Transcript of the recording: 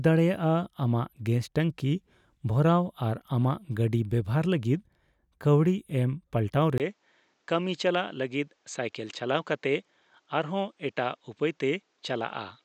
ᱦᱩᱭᱫᱟᱲᱮᱭᱟᱜᱼᱟ, ᱟᱢᱟᱜ ᱜᱮᱥ ᱴᱟᱹᱝᱠᱤ ᱵᱷᱚᱨᱟᱣ ᱟᱨ ᱟᱢᱟᱜ ᱜᱟᱹᱰᱤ ᱵᱮᱵᱷᱟᱨ ᱞᱟᱹᱜᱤᱫ ᱠᱟᱹᱣᱰᱤ ᱮᱢ ᱯᱟᱞᱴᱟᱣᱨᱮ, ᱠᱟᱹᱢᱤ ᱪᱟᱞᱟᱜ ᱞᱟᱹᱜᱤᱫ ᱥᱟᱭᱠᱮᱞ ᱪᱟᱞᱟᱣ ᱠᱟᱛᱮ ᱟᱨᱦᱚᱸ ᱮᱴᱟᱜ ᱩᱯᱟᱹᱭᱛᱮᱭ ᱪᱟᱞᱟᱜᱼᱟ᱾